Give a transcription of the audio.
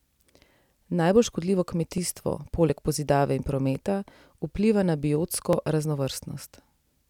Najbolj škodljivo kmetijstvo, poleg pozidave in prometa, vpliva na biotsko raznovrstnost.